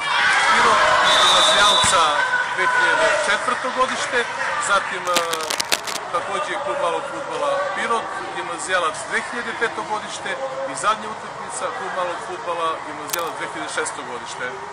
Pirot i gimnazijalca 2004. godište, zatim e, takođe klub malog futbala Pirot, gimnazijalac 2005. godište i zadnja utakmica klub malog futbala gimnazijalac 2006. godište.